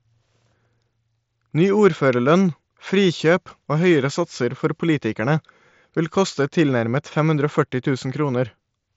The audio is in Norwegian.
Ny ordførerlønn, frikjøp og høyere satser for politikerne, vil koste tilnærmet 540 000 kroner.